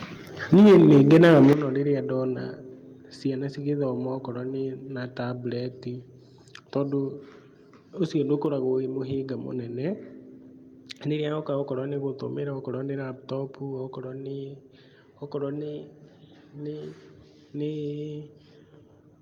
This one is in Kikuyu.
Niĩ nĩngenaga mũno rĩrĩa ndona, ciana cigĩthoma okorwo nĩ na tambureti, tondũ, ũcio ndũkoragwo wĩ mũhĩnga mũnene. Rĩrĩa oka okorwo nĩ gũtũmĩra okorwo nĩ laptop okorwo nĩ, okorwo nĩ, nĩ, nĩ